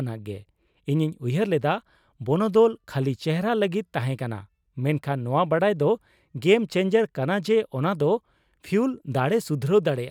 ᱜᱮ ᱾ ᱤᱧᱤᱧ ᱩᱭᱦᱟᱹᱨ ᱞᱮᱫᱟ ᱵᱚᱱᱚᱫᱚᱞ ᱠᱷᱟᱹᱞᱤ ᱪᱮᱦᱨᱟ ᱞᱟᱹᱜᱤᱫ ᱛᱟᱦᱮᱸᱠᱟᱱᱟ, ᱢᱮᱱᱠᱷᱟᱱ ᱱᱚᱣᱟ ᱵᱟᱰᱟᱭ ᱫᱚ ᱜᱮᱢ ᱪᱮᱱᱡᱟᱨ ᱠᱟᱱᱟ ᱡᱮ ᱚᱱᱟ ᱫᱚ ᱯᱷᱤᱩᱣᱞ ᱫᱟᱲᱮᱭ ᱥᱩᱫᱷᱨᱟᱹᱣ ᱫᱟᱲᱮᱭᱟᱜᱼᱟ